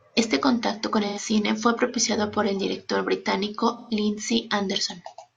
Este contacto con el cine fue propiciado por el director británico Lindsay Anderson.